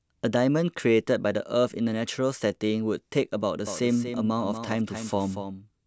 a diamond created by the earth in a natural setting would take about the same amount of time to form